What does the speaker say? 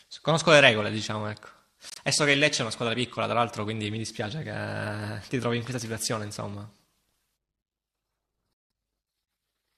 Conosco le regole, diciamo, ecco. E so che il Lecce è una squadra piccola, tra l'altro, quindi mi dispiace che eh, ti trovi in questa situazione, insomma.